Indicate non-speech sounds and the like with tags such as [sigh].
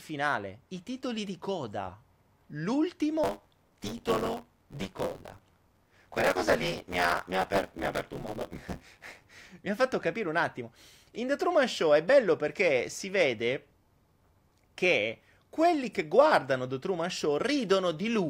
finale, i titoli di coda l'ultimo titolo di coda. Quella cosa lì mi ha, mi ha, aper- mi ha aperto un mondo. [laughs] mi ha fatto capire un attimo. In The Truman Show è bello perché si vede che quelli che guardano The Truman Show ridono di